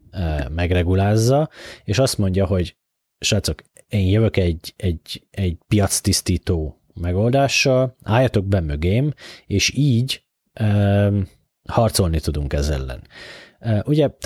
megregulázza, és azt mondja, hogy srácok, én jövök egy, egy, egy piac tisztító megoldással, álljatok be mögém, és így um, harcolni tudunk ez ellen. Uh, ugye, tehát